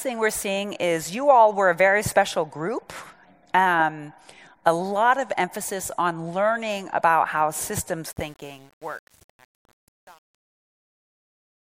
thing we're seeing is you all were a very special group. Um, a lot of emphasis on learning about how systems thinking works, actually stopping and really learning.